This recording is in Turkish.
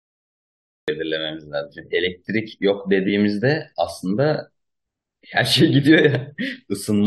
belirlememiz lazım. Elektrik yok dediğimizde aslında Her şey gidiyor ya. Isınma